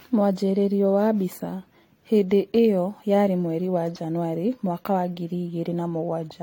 Mwanjĩrĩrio wa Mbica. Hĩndĩ ĩo yarĩ mweri wa njanũari mwaka wa ngiri igĩrĩ na mũgwanja.